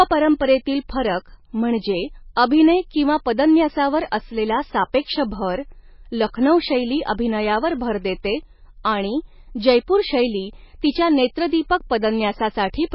परंपरेतील फरक म्हणजे अभिनय किंवा पदन्यासावर असलेला सापेक्ष भर, लखनौ शैली अभिनयावर भर देते आणि जयपूर शैली तिच्या नेत्रदीपक पदन्यासासाठी